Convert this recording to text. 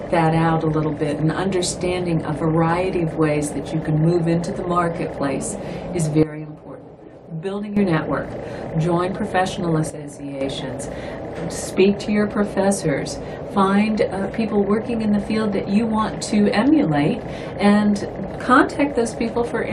that out a little bit and understanding a variety of ways that you can move into the marketplace is very important. Building your network, join professional associations, speak to your professors, find uh, people working in the field that you want to emulate, and contact those people for